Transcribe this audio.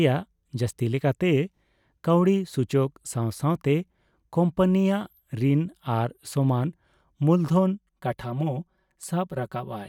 ᱨᱮᱭᱟᱜ ᱡᱟᱹᱥᱛᱤ ᱞᱮᱠᱟᱛᱮᱭ ᱠᱟᱹᱣᱰᱤ ᱥᱩᱪᱚᱠ ᱥᱟᱸᱣ ᱥᱟᱸᱣᱛᱮ ᱠᱳᱢᱯᱟᱱᱤ ᱟᱜ ᱨᱤᱱ ᱟᱨ ᱥᱚᱢᱟᱱ ᱢᱩᱞᱫᱷᱚᱱ ᱠᱟᱴᱷᱟᱢᱳ ᱥᱟᱵ ᱨᱟᱠᱟᱵ ᱟᱭ